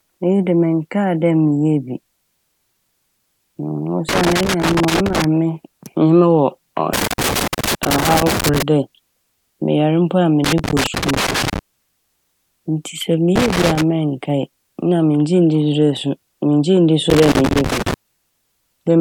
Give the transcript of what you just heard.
Iyi de mennkaa dɛ meyɛɛ bi osiandɛ nna mom maame nnye mowɔ ɔh - ɔhaw kor dɛ meyar mpo a mede kɔ skuul ntsi sɛ meyɛɛ bi a mennkae na minngye nndi do dɛ so - minngye nndi so dɛ meyɛɛ bi. Dɛ